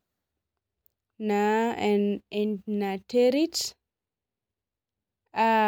naa ina terit